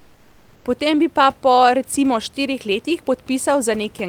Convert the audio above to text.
Potem bi pa po, recimo, štirih letih podpisal za neki